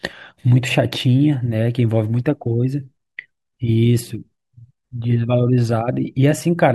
muito chatinha, né? Que envolve muita coisa. Isso, desvalorizado. E, e assim, cara.